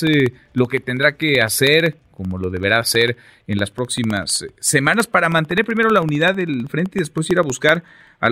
eh, lo que tendrá que hacer, como lo deberá hacer en las próximas eh, semanas, para mantener primero la unidad del frente y después ir a buscar a